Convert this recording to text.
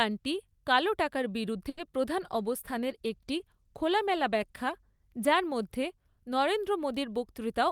গানটি কালো টাকার বিরুদ্ধে প্রধান অবস্থানের একটি খোলামেলা ব্যাখ্যা যার মধ্যে নরেন্দ্র মোদির বক্তৃতাও